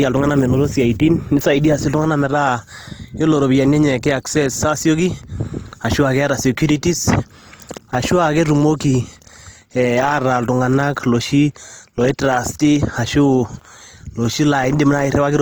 iltung'ana meinoto isiaitin nisaidie sii iltung'ana metaa ore iropiani enye kei access asioki, ashu ake eata securities ashu ake etumoki iltung'ana ataa ake ilooshi loitrusti ashu naa indim naai airiwaki